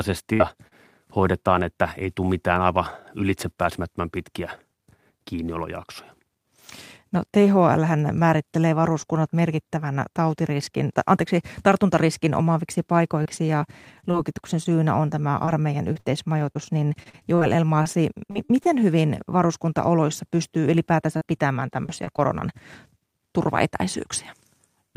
ja hoidetaan, että ei tule mitään aivan ylitsepääsemättömän pitkiä kiinniolojaksoja. No THL määrittelee varuskunnat merkittävänä tautiriskin, anteeksi, tartuntariskin omaaviksi paikoiksi ja luokituksen syynä on tämä armeijan yhteismajoitus, niin Joel Elmaasi, m- miten hyvin varuskuntaoloissa pystyy ylipäätänsä pitämään tämmöisiä koronan turvaetäisyyksiä?